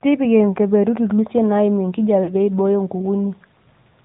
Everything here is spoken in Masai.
Tipika ekeperut ilusien naaimu enkijape pee eibooyo nkukuni.